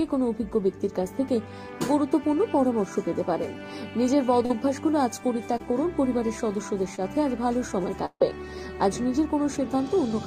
কোনো অভিজ্ঞ ব্যক্তির কাছ থেকে গুরুত্বপূর্ণ পরামর্শ পেতে পারেন নিজের বদ অভ্যাসগুলো আজ পরিত্যাগ করুন পরিবারের সদস্যদের সাথে আজ ভালো সময় কাটবে আজ নিজের কোনো সিদ্ধান্ত অন্য